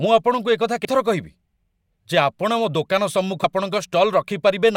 ମୁଁ ଆପଣଙ୍କୁ ଏକଥା ଥର କହିବି, ଯେ ଆପଣ ମୋ ଦୋକାନ ସମ୍ମୁଖରେ ଆପଣଙ୍କ ଷ୍ଟଲ୍‌ ରଖିପାରିବେ